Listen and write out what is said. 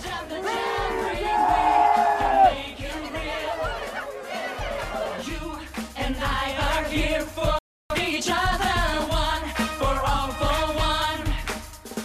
jump the are here for